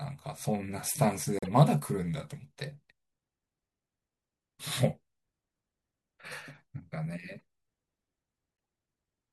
なんかそんなスタンスでまだ来るんだと思って。もうなんかね、